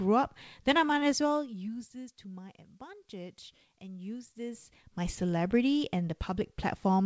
grew up, then I might as well use this to my advantage and use this, my celebrity and the public platforms